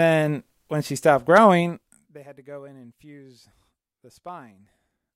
then when she stopped growing, they had to go in and fuse the spine